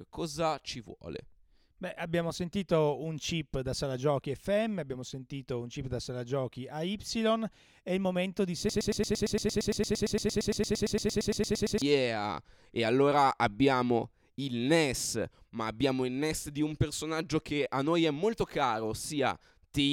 cosa ci vuole? Beh, abbiamo sentito un chip da sala giochi FM, abbiamo sentito un chip da sala giochi AY, è il momento di sentire yeah! E allora abbiamo il NES, ma abbiamo il nest di un personaggio che a noi è molto caro, ossia Team